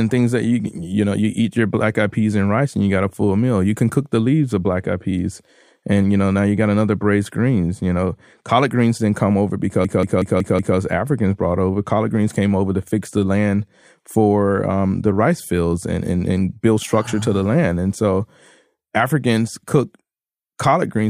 things that you you know, you eat your black eyed peas and rice, and you got a full meal. You can cook the leaves of black eyed peas, and you know, now you got another braised greens. You know, collard greens didn't come over because Africans brought over. Collard greens came over to fix the land for um, the rice fields and and and build structure to the land. And so, Africans cooked collard greens